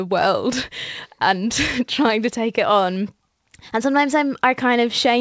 world and trying to take it on and sometimes I'm I kind of shame